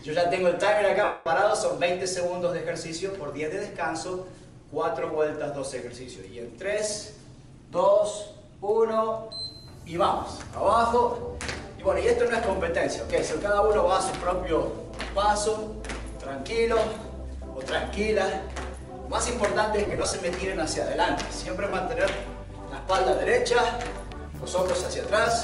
Yo ya tengo el timer acá preparado, son 20 segundos de ejercicio por 10 de descanso, 4 vueltas, 2 ejercicios. Y en 3, 2, 1, y vamos. Abajo. Y bueno, y esto no es competencia, ¿ok? cada uno va a su propio paso, tranquilo o tranquila. Lo más importante es que no se me tiren hacia adelante. Siempre mantener la espalda derecha, los hombros hacia atrás,